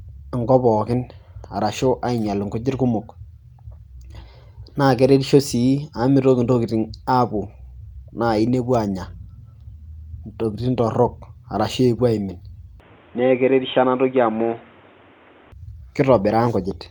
enkop pooki arashu ainyal nkujit kumok. Naa keretisho sii amu meitoki intokiting' awuo naai newuo anya intokiting' torok arashu ewuo aimin, neaku keretisho ena toki amu keitobiraa nkujit.